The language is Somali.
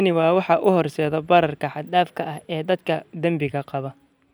waa waxa u horseeda bararka xad-dhaafka ah ee dadka dabinka qaba.